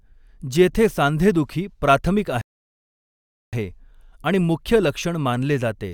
जेथे सांधेदुखी प्राथमिक आहे आणि मुख्य लक्षण मानले जाते.